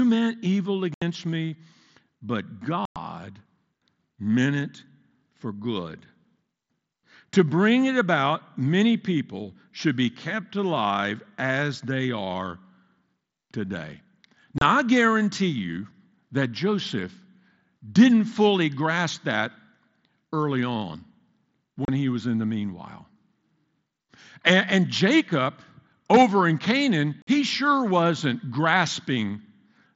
meant evil against me, but God meant it for good. To bring it about, many people should be kept alive as they are today. Now, I guarantee you that Joseph didn't fully grasp that early on when he was in the meanwhile. And, and Jacob, over in Canaan, he sure wasn't grasping